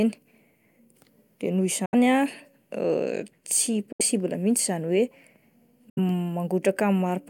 eny, de noho izany ah tsia pôsibla mihintsy izany hoe mangotraka amin'ny maripana